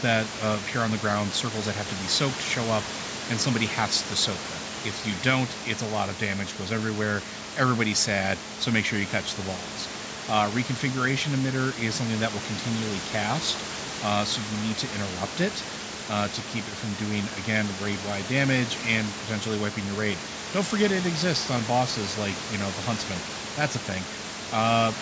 that uh, appear on the ground, circles that have to be soaked show up, and somebody has to soak them. If you don't, it's a lot of damage, goes everywhere. Everybody's sad, so make sure you catch the balls. Uh, reconfiguration emitter is something that will continually cast, uh, so you need to interrupt it. Uh, to keep it from doing again raid wide damage and potentially wiping your raid. Don't forget it exists on bosses like you know the huntsman. That's a thing. Uh,